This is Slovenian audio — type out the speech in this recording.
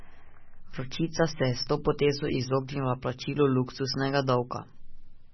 Vročica se je s to potezo izognila plačilu luksuznega davka.